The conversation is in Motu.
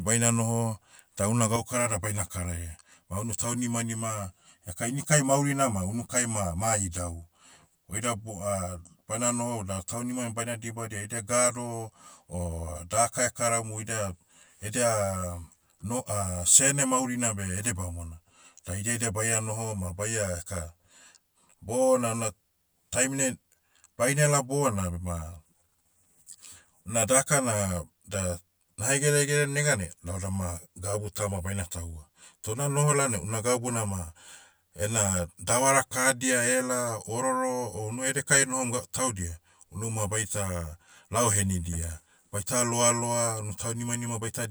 baina noho, da una gaukara da baina karaia. Ma unu taunimanima, eka inikai maurina ma unukai ma ma idau. Oida bo- bana noho da taunima baina dibadia. Edia gado, o, daka ekaramu ida, edia, no- sene maurina beh edebamona. Da idia ida baia noho ma baia eka, bona na, taiminai, bainela bona bema, una daka na, da, nahegeregerem neganai, laudama, gabu tama baina tahua. Toh na noho lalnai, una gabu nama, ena, davara kahadia ela, ororo, o uno edekai enohom ga- taudia, unuma baita, lao henidia. Baita loaloa, unu taunimanima baita